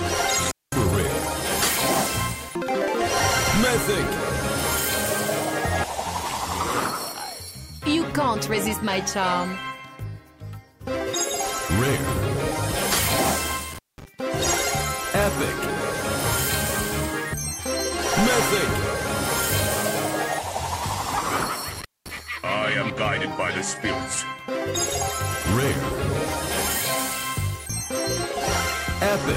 Super Rare. Mythic. You can't resist my charm. Rare. Epic. Mythic. I am guided by the spirits. Rare.